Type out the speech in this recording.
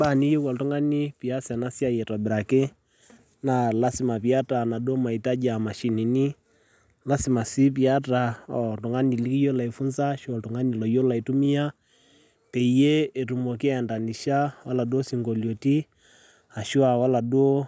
imbaa niyieu oltung'ani, pias enasiai aitobiraki, naa lasima piata enaduo mahitaji ah mashinini, lasima si piata oltung'ani liyiolo ai funza ashu oltung'ani loyiolo aitumia, peyie etumoki aiendanisha oladuo sinkolioiti, ashua oladuo